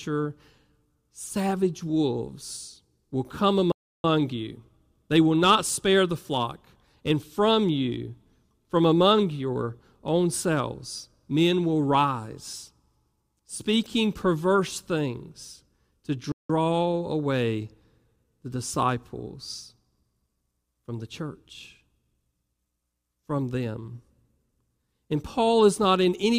savage wolves will come among you. They will not spare the flock, and from you, from among your own selves, men will rise, speaking perverse things to draw away the disciples from the church, from them. And Paul is not in any